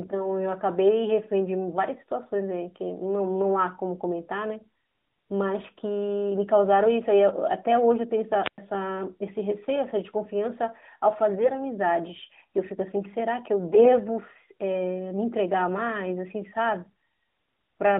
Então, eu acabei refém de várias situações aí que não, não há como comentar, né? Mas que me causaram isso. Aí, eu- até hoje eu tenho essa, essa, esse receio, essa desconfiança ao fazer amizades. Eu fico assim, será que eu devo eh, me entregar mais, assim, sabe? Para